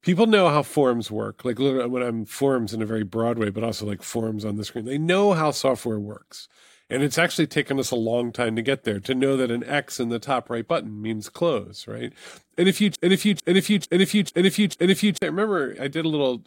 people know how forms work like when i'm forms in a very broad way but also like forms on the screen they know how software works and it's actually taken us a long time to get there to know that an X in the top right button means close, right? And if you I remember I did a little